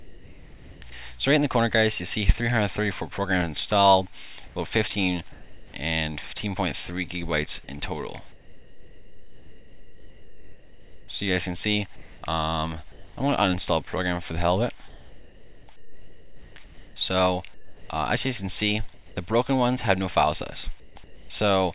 so right in the corner guys you see 334 programs installed about 15 and 15.3 gigabytes in total so you guys can see um, I'm going to uninstall a program for the hell of it. So, uh, as you can see, the broken ones have no file size. So,